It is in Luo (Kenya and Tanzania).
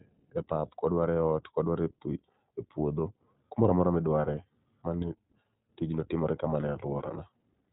e pap, kodware e ot, kodware e puodho, kumoro amora modware, mano tijno timore kamano e aluora na